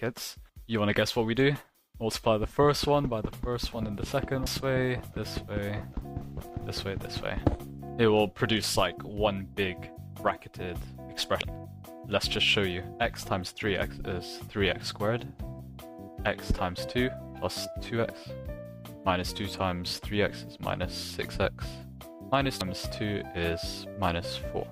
brackets. You want to guess what we do? Multiply the first one by the first one and the second This way, this way, this way, this way. It will produce like one big bracketed expression. Let's just show you. x times 3x is 3x squared. x times 2 plus 2x. Minus 2 times 3x is minus 6x. Minus times 2 is minus 4